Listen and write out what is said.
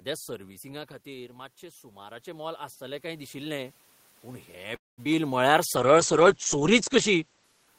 सर्विसींगाखातीर मातशें सुमाराचें मोल आसतलें काय दिशिल्लें, पूण हें बील म्हळ्यार सरळसरळ चोरीच कशी!